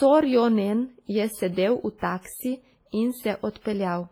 Sorjonen je sedel v taksi in se odpeljal.